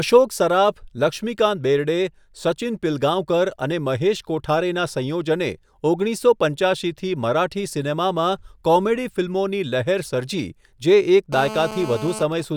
અશોક સરાફ, લક્ષ્મીકાંત બેર્ડે, સચિન પિલગાંવકર અને મહેશ કોઠારેના સંયોજને ઓગણીસસો પંચ્યાશીથી મરાઠી સિનેમામાં 'કોમેડી ફિલ્મોની લહેર' સર્જી જે એક દાયકાથી વધુ સમય